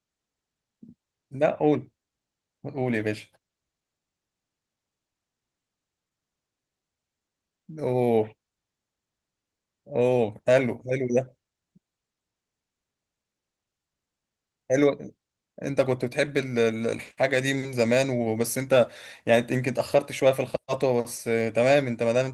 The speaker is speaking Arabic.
لا قول قول يا باشا اوه اوه حلو حلو ده حلو انت كنت بتحب ال- ال- الحاجه دي من زمان وبس انت يعني يمكن اتاخرت شويه في الخطوه بس آه، تمام انت ما دام انت